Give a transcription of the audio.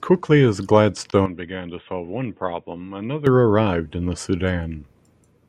quickly as Gladstone began to solve one problem another arrived in the Sudan.